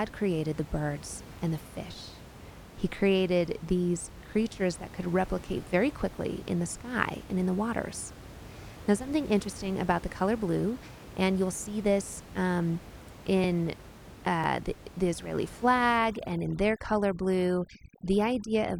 created the birds and the fish. He created these creatures that could replicate very quickly in the sky and in the waters. Now, something interesting about the color blue, and you'll see this um, in uh, the, the Israeli flag and in their color blue, the idea